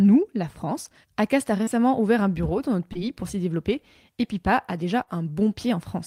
nous, la France. Acast a récemment ouvert un bureau dans notre pays pour s'y développer, et Pipa a déjà un bon pied en France.